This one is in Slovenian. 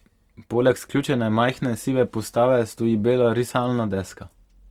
Poleg sključene, majhne, sive postave stoji bela risalna deska.